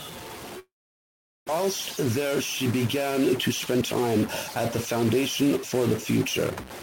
Whilst there she began to spend time at the Foundation for the Future.